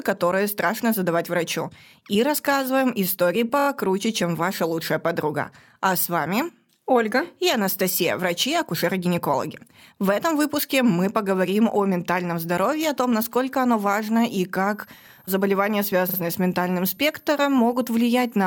которые страшно задавать врачу, и рассказываем истории покруче, чем ваша лучшая подруга. А с вами Ольга и Анастасия, врачи и акушеры-гинекологи. В этом выпуске мы поговорим о ментальном здоровье, о том, насколько оно важно и как Заболевания, связанные с ментальным спектром, могут влиять на